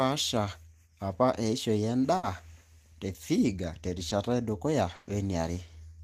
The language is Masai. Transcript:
Kepaasha APA eishoi endaa te Vihiga te rishata edukuya weniare.